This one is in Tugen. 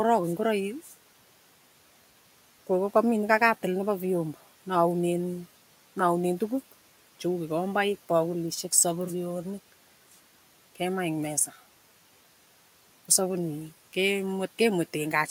korog ing'oroik ko- kong'ami nekagatil nepa vyombo na unen naunen tuguk che uu kigombaik, pakulishyek, sapuryonik, kema eng' mesa. ko sapunit ke mwe- ke mweteng'ey